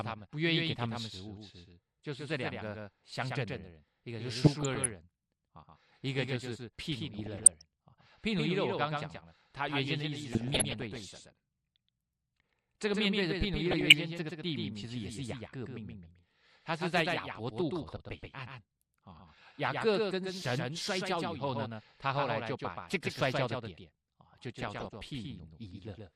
他们，不愿意给他们食物吃，就是这两个乡镇的人，一个是苏哥人啊，一个就是庇努伊勒人啊。庇努伊勒，我刚刚讲了，他原先的意思就是面对神。这个面对着庇努伊勒原先这个地名，其实也是雅各命的名。他是在雅伯渡口的北岸，啊，雅各跟神摔跤以后呢，他后来就把这个摔跤的点，啊，就叫做庇努伊勒，